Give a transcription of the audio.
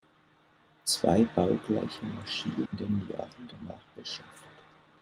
Zwei baugleiche Maschinen in den Jahren danach beschafft.